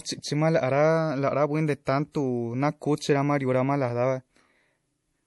shchichímah lac, lac rah bwín de tantu náh cuchiraamah riuramah la´dah,